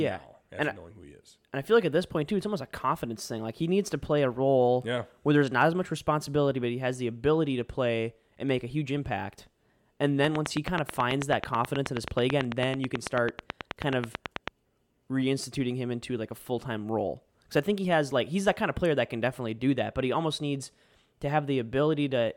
yeah, now, and I, knowing who he is. And I feel like at this point too, it's almost a confidence thing. Like he needs to play a role yeah. where there's not as much responsibility, but he has the ability to play and make a huge impact. And then once he kind of finds that confidence in his play again, then you can start kind of reinstituting him into like a full time role. Because I think he has like he's that kind of player that can definitely do that, but he almost needs to have the ability to